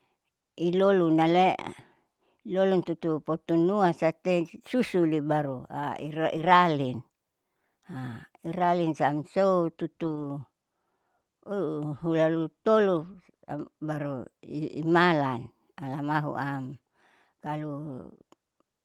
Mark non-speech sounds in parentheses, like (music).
ilolun ale ilolun tutu potonua satei sussul baru irairali (hesitation) iralin siam sou tutu ou ulalutolo am baru iimalan alamahuam kalo